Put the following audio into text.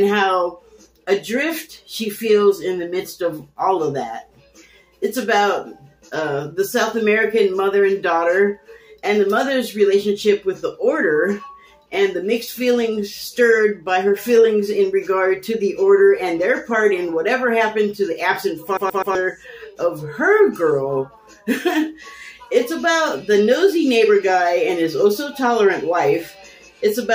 how Adrift, she feels in the midst of all of that. It's about uh, the South American mother and daughter and the mother's relationship with the order and the mixed feelings stirred by her feelings in regard to the order and their part in whatever happened to the absent father of her girl. it's about the nosy neighbor guy and his also tolerant wife it's